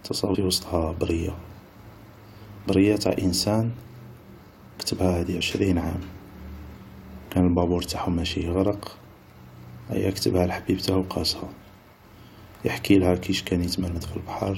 تا صابت في وسطها برية ، برية تاع انسان كتبها هادي عشرين عام ، كان البابور تاعهم ماشي يغرق ايا كتبها لحبيبته و قاسها ، يحكيلها كيش كان متمرد في البحر